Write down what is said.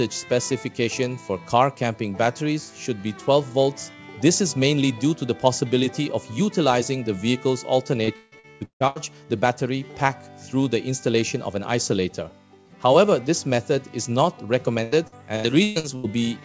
specification for car camping batteries should be 12 volts, this is mainly due to the possibility of utilizing the vehicle's alternator to charge the battery pack through the installation of an isolator. However, this method is not recommended and the reasons will be